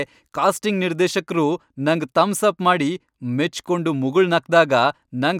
casting ನಿರ್ದೇಶಕ್ರು ನಂಗ್ thumbs up ಮಾಡಿ, ಮೆಚ್ಕೊಂಡು ಮುಗುಳ್ನಕ್ದಾಗ ನಂಗ್